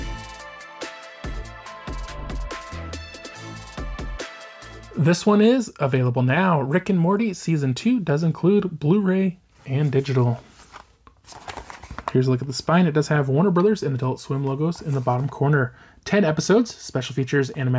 This one is available now. Rick and Morty season two does include Blu-ray and digital. Here's a look at the spine. It does have Warner Brothers and Adult Swim logos in the bottom corner. 10 episodes, special features, animatics